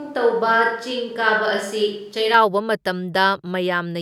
ꯇꯧꯕ ꯆꯤꯡ ꯀꯥꯕ ꯑꯁꯤ ꯆꯩꯔꯥꯎꯕ ꯃꯇꯝꯗ ꯃꯌꯥꯝꯅ